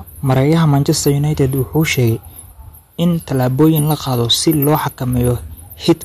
Maareeyaha Manchester United wuxuu sheegay in tallaabooyin la qaado si loo xakameeyo hate-ka